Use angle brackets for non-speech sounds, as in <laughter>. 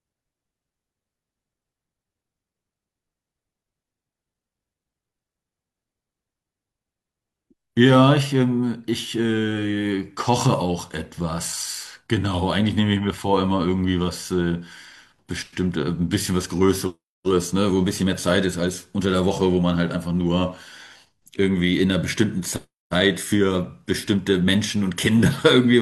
Ja, ich, ähm, ich äh, koche auch etwas. Genau, eigentlich nehme ich mir vor, immer irgendwie was äh, bestimmt äh, ein bisschen was Größeres, ne, wo ein bisschen mehr Zeit ist als unter der Woche, wo man halt einfach nur irgendwie in einer bestimmten Zeit für bestimmte Menschen und Kinder <laughs> irgendwie